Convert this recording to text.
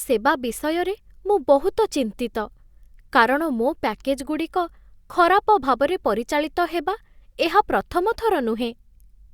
ସେବା ବିଷୟରେ ମୁଁ ବହୁତ ଚିନ୍ତିତ, କାରଣ ମୋ ପ୍ୟାକେଜ୍‌ଗୁଡ଼ିକ ଖରାପ ଭାବରେ ପରିଚାଳିତ ହେବା ଏହା ପ୍ରଥମ ଥର ନୁହେଁ ।